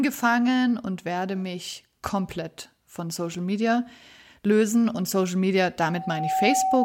angefangen und werde mich komplett von Social Media lösen und Social Media, damit meine ich Facebook